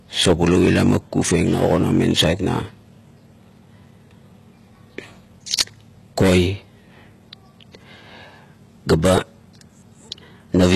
Sop lu ila man kapkufing la ogomeng me nasait na koi ga ba nauriet